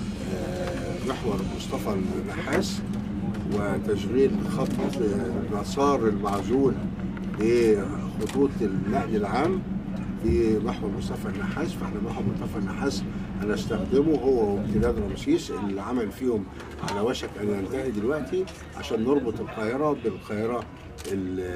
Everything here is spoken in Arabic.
آه، محور مصطفى النحاس وتشغيل خط مسار المعزول لخطوط النقل العام في محور مصطفى النحاس فاحنا محور مصطفى النحاس هنستخدمه هو وامتداد رمسيس اللي عمل فيهم على وشك ان ينتهي دلوقتي عشان نربط القاهره بالقاهره